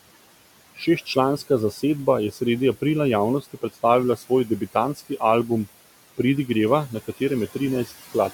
Šestčlanska zasedba je sredi aprila javnosti predstavila svoj debitantski album Pridi greva, na katerem je trinajst skladb.